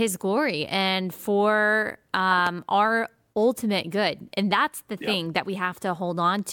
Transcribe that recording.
His glory and for um, our ultimate good. And that's the yeah. thing that we have to hold on